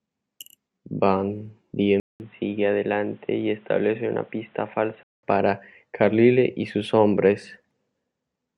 Van Diemen sigue adelante y establece una pista falsa para Carlyle y sus hombres.